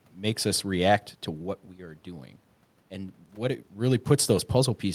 makes us react to what we are doing. And what it really puts those puzzle pieces